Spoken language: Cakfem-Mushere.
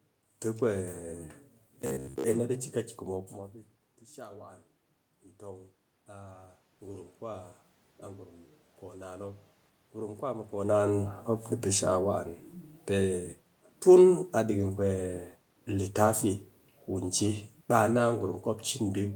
dɨ pe en na dɨ cika kɨ mop, ku mop di pɨ shaawa anyi tong a gurumn kwa a mɨ po naan mop. Gurumkwa mɨ po naan mop dɨ pe shaawa an pe a tun a ɗikin litafi ku ji baa naa gurum mop cin bii